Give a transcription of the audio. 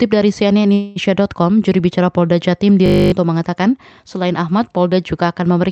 dari CNN Indonesia.com, juri bicara Polda Jatim Dirmanto mengatakan, selain Ahmad, Polda juga akan